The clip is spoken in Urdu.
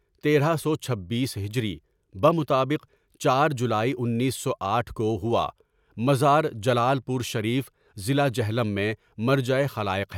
تیرہ سو چھبیس ہجری بمطابق چار جولائی انیس سو آٹھ کو ہوا مزار جلالپور شریف ضلع جہلم میں مرجع خَلائق